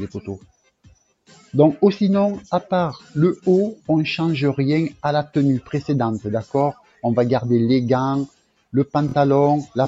les poteaux. Donc, au sinon, à part le haut, on ne change rien à la tenue précédente, d'accord on va garder les gants, le pantalon, la